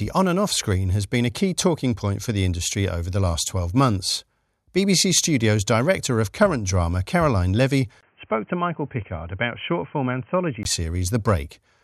on and off screen has been a key talking point for the industry over the last 12 months. BBC Studios director of current drama, Caroline Levy, spoke to Michael Pickard about short form anthology series The Break,